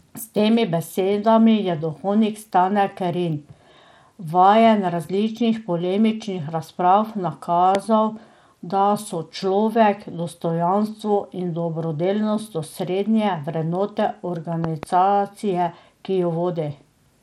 S temi besedami je duhovnik Stane Kerin, vajen različnih polemičnih razprav, nakazal, da so človek, dostojanstvo in dobrodelnost osrednje vrednote organizacije, ki jo vodi.